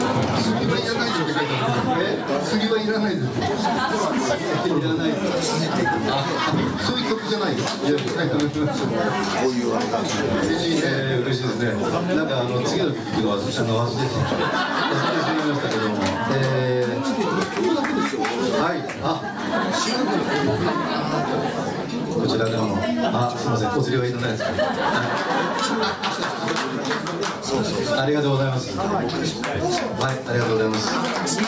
杉はいらないですって書いてあるえ杉はいらないです杉はいらないでそういう曲じゃないよ。いや、こういうあれが。えー、嬉しいですね。なんかあの次の曲聞くのはあの忘れて忘れましたけども、えー、はいあこちらでもあすみませんお釣りはいらないでて、はい、ありがとうございます。はいありがとうございます。